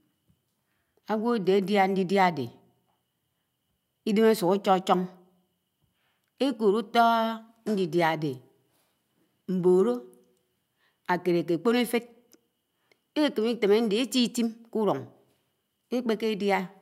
ágwo áde ádia n̄lidiá áde íden ásuk ácho c̄hon, ēkod ūto n̄lidiā m̄bolo. ākeléké ákpon éfed, ékemé ítem áde étitiḿ ḱe ūlun, ekpeḱe édia